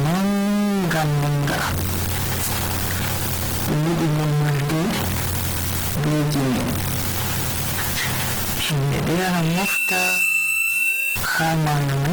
manga -manga, be yidi womarde be gime. Himbe do yaha mofta ha mayo mai,